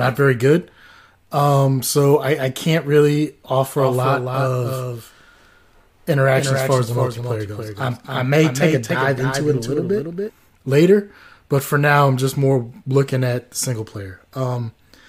not very good. Um, so I, I can't really offer a lot of interaction as far as the multiplayer goes. i I may take a dive into it a little bit later, but for now, I'm just more looking at the single player. Um,